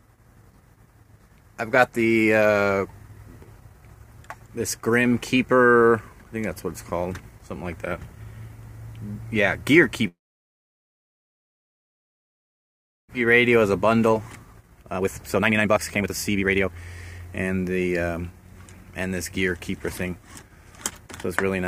I've got the uh, this Grim Keeper, I think that's what it's called, something like that. Yeah, Gear Keeper, radio as a bundle. Uh, with so 99 bucks came with the CB radio and the um, and this gear keeper thing. So it's really